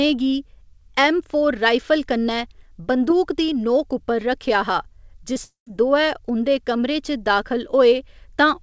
उ'नें गी M four rifle कन्नै बंदूक दी नोक उप्पर रक्खेआ हा, जिसलै दोऐ उं'दे कमरे च दाखल होए तां